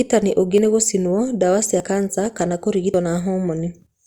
Ũrigitani ũngĩ nĩ gũcinwo, ndawa cia kanca kana kũrigitwo na homoni.